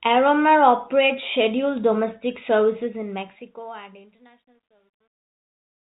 Aeromar operates scheduled domestic services in Mexico and international services